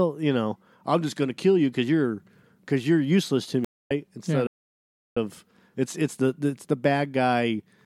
You know, I'm just going to kill you because you're because you're useless to me, right? Instead yeah. of it's it's the it's the bad guy,